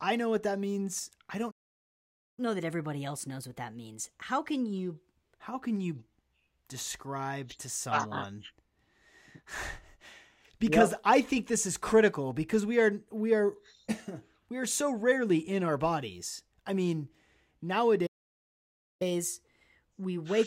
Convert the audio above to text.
I know what that means. I don't know that everybody else knows what that means. How can you how can you describe to someone because yep. I think this is critical because we are we are we are so rarely in our bodies. I mean, nowadays we wake